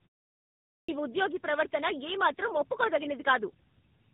ఉద్యోగి ప్రవర్తన ఏమాత్రం ఒప్పుకోతగినది కాదు.